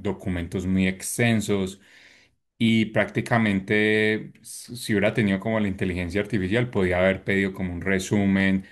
documentos muy extensos y prácticamente s- si hubiera tenido como la inteligencia artificial podía haber pedido como un resumen